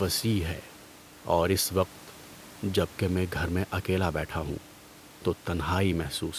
وسیع ہے اور اس وقت جب کہ میں گھر میں اکیلا بیٹھا ہوں تو تنہائی محسوس